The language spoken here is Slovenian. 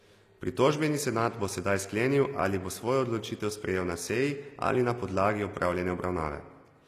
Pritožbeni senat bo sedaj sklenil, ali bo svojo odločitev sprejel na seji ali na podlagi opravljene obravnave.